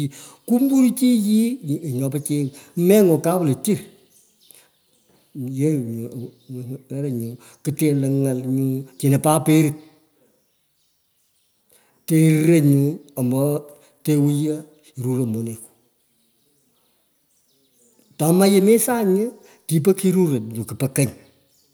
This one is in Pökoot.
kumbur chi yii chur. Ye nyuu nyu chine lo, lo puno yie nyo pichiy, mengwun wernyou. kitere ngal te wuyo sany, karuro po aperit. Kirurenyu ombo turo monenwu. Ato magi nyu kupo kony.